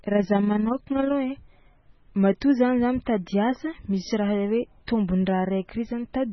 Raha za manôkagna alôha ai matoa zany za mitady asa misy raha hoe tombon-draha raiky ry zany